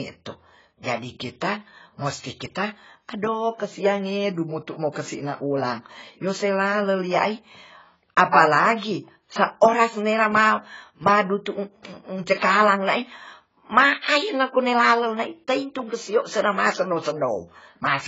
mani'to jadi kita mosti kita adoh kasiangedumotu mo kasina ulang yosela leli ai apalagi seoras nela madut cakalang lei ma aina konelalu nei tei tu kesio seramau senou-senou ma